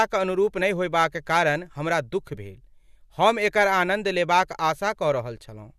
अनुरूप नहि होएबाक कारण हमरा दुख भेल। हम एकर आनन्द लेबाक आशा कऽ रहल छलहुँ।